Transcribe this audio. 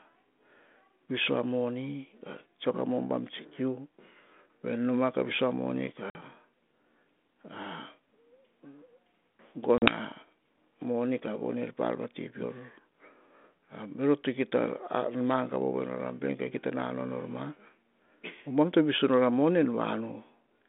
viso a moni, tsiako a ubam tsi kiu veu noma ka viso a moni ka gono a moni, ka von pa ar vati peor. Bero to kita magana nor a bank ka kita nao ma ubam to viviso nor a monik ean vamu,